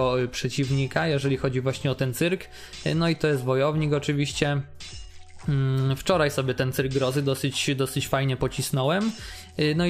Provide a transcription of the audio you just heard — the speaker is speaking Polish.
y, przeciwnika, jeżeli chodzi właśnie o ten cyrk. No i to jest wojownik oczywiście. Mm, wczoraj sobie ten cyrk grozy dosyć, dosyć fajnie pocisnąłem. Y, no i